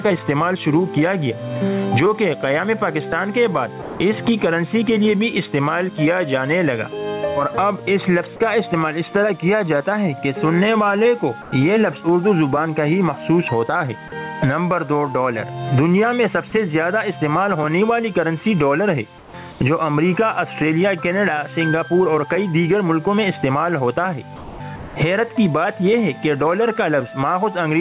का इस्तेमाल शुरू किया गया जो कि क्याम पाकिस्तान के बाद इसकी करेंसी के लिए भी इस्तेमाल किया जाने लगा और अब इस लफ्ज़ का इस्तेमाल इस तरह किया जाता है कि सुनने वाले को ये लफ्ज़ उर्दू ज़ुबान का ही मखसूस होता है नंबर दो डॉलर दुनिया में सबसे ज़्यादा इस्तेमाल होने वाली करेंसी डॉलर है जो अमेरिका, ऑस्ट्रेलिया कनाडा सिंगापुर और कई दीगर मुल्कों में इस्तेमाल होता है हैरत की बात यह है कि डॉलर का लफ्ज़ माखुज